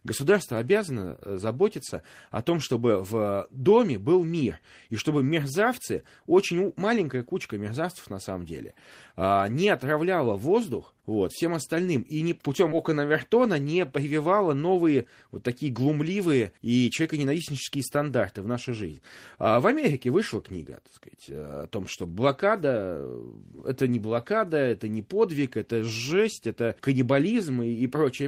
Государство обязано э, заботиться о том, чтобы в доме был мир, и чтобы мерзавцы, очень маленькая кучка мерзавцев на самом деле, а, не отравляла воздух, вот, всем остальным. И не путем окон Авертона не прививала новые вот такие глумливые и человеконенавистнические стандарты в нашу жизнь. А в Америке вышла книга, так сказать, э, о том, что блокада э, — это не блокада, это не подвиг, это жесть, это каннибализм и, и прочее,